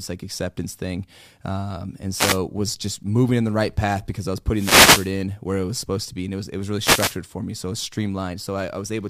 this like acceptance thing, um, and so was just moving in the right path because I was putting the effort in where it was supposed to be, and it was it was really structured for me. So it was streamlined. So I, I was able